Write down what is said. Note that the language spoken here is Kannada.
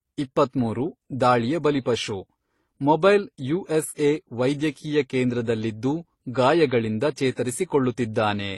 ಇಪ್ಪತ್ಮೂರು, ದಾಳಿಯ ಬಲಿಪಶು, ಮೊಬೈಲ್ ಯುಎಸ್ಎ ವೈದ್ಯಕೀಯ ಕೇಂದ್ರದಲ್ಲಿದ್ದು ಗಾಯಗಳಿಂದ ಚೇತರಿಸಿಕೊಳ್ಳುತ್ತಿದ್ದಾನೆ.